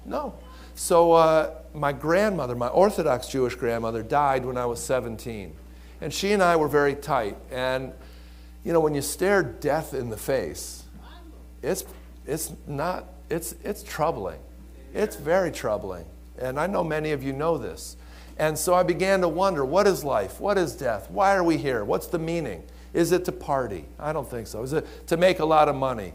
no. So uh, my grandmother, my Orthodox Jewish grandmother, died when I was 17. And she and I were very tight. And, you know, when you stare death in the face, it's, it's not, it's, it's troubling. It's very troubling. And I know many of you know this. And so I began to wonder what is life? What is death? Why are we here? What's the meaning? Is it to party? I don't think so. Is it to make a lot of money?